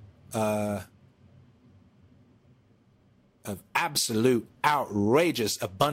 uh, of absolute outrageous abundance